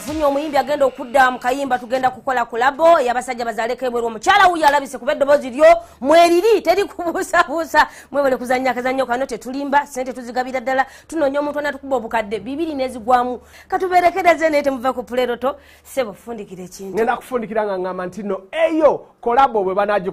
omuyimbi agenda okudda mukayimba tugenda kukola kulabo eyabasajja bazaleko ebwera omukyala wuyo alabise kuba eddoboozi lyo mweriri teri kubuusabuusa mwebole kuzanya akazanyo kano tetulimba sente tuzigabira ddala tunoonya omuntu onatukuba obukadde bibiri nezigwamu katuberekereze naye temuva kupulera to sebo fundikira ekintu genda kufundikira nga ngamba nti no eyo kolabo bwe banagikola